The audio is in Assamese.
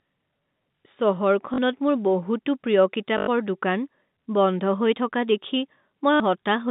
চহৰখনত মোৰ বহুতো প্ৰিয় কিতাপৰ দোকান বন্ধ হৈ থকা দেখি মই হতাশ